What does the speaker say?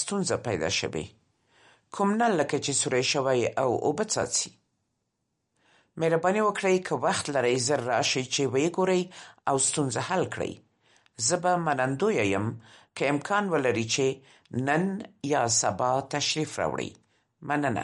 ستونزه پیدا شوې. کوم نل لکه چې سوری شوی او اوبه څاڅي. مهرباني وکړئ که وخت لرئ، زر راشئ چې ویې ګورئ او ستونزه حل کړئ. زه به منندویه یم که امکان ولري چې نن یا سبا تشریف راوړئ. مننه!